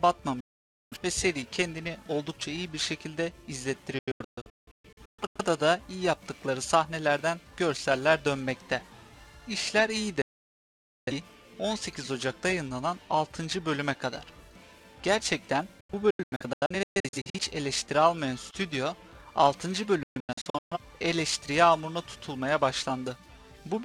batmamıştı ve seri kendini oldukça iyi bir şekilde izlettiriyordu. Arkada da iyi yaptıkları sahnelerden görseller dönmekte. İşler iyiydi. ki 18 Ocak'ta yayınlanan 6. bölüme kadar. Gerçekten bu bölüme kadar neredeyse hiç eleştiri almayan stüdyo 6. bölümden sonra eleştiri yağmuruna tutulmaya başlandı. Bu